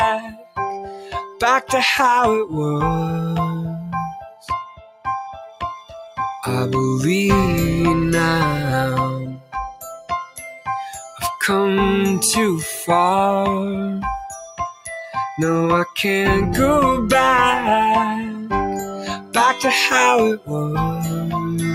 back to how it was. I believe now I've come too far. No, I can't go back how it was.